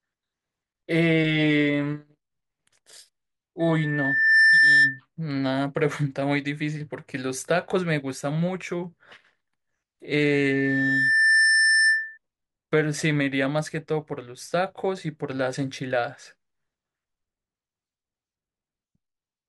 Eh, uy, no. mm, Una pregunta muy difícil porque los tacos me gustan mucho. Eh, Pero sí, me iría más que todo por los tacos y por las enchiladas.